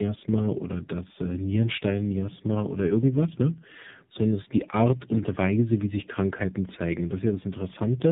oder das äh, Nierensteinmiasma oder irgendwas, ne? Sondern es ist die Art und Weise, wie sich Krankheiten zeigen. Das ist ja das Interessante,